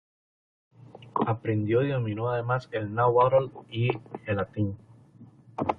Aprendió y dominó además, el náhuatl y el latín.